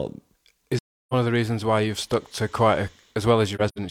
Is one of the reasons why you've stuck to quite a, as well as your residents,